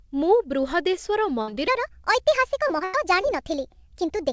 ମୁଁ ବୃହଦେଶ୍ୱର ମନ୍ଦିରର ଐତିହାସିକ ମହତ୍ତ୍ୱ ଜାଣି ନଥିଲି, କିନ୍ତୁ ଦେଖିଲି